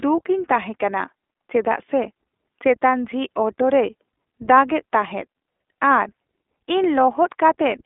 ᱫᱩᱠ ᱤᱧ ᱛᱟᱦᱮᱸ ᱠᱟᱱᱟ ᱪᱮᱫᱟᱜ ᱥᱮ ᱪᱮᱛᱟᱱ ᱡᱷᱤᱡ ᱚᱴᱳ ᱨᱮᱭ ᱫᱟᱜ ᱮᱫ ᱛᱟᱦᱮᱸᱜ ᱟᱨ ᱤᱧ ᱞᱚᱦᱚᱫ ᱠᱟᱛᱮᱜ